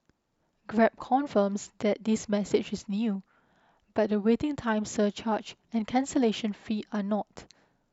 Grab confirms that this message is new but the waiting time surcharge and cancellation fee are not